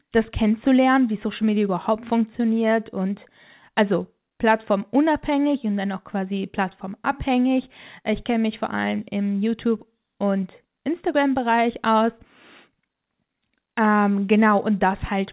das kennenzulernen, wie Social Media überhaupt funktioniert und also plattformunabhängig und dann auch quasi plattformabhängig. Ich kenne mich vor allem im YouTube- und Instagram-Bereich aus. Ähm, genau, und das halt